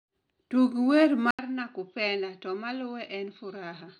Tug wer mar nakupenda to maluwe en furaha